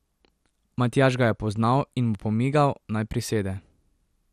Matjaž ga je poznal in mu pomigal, naj prisede.